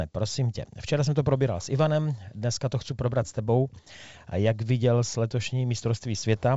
prosím tě, včera jsem to probíral s Ivanem, dneska to chci probrat s tebou. Jak viděl s letošní mistrovství světa,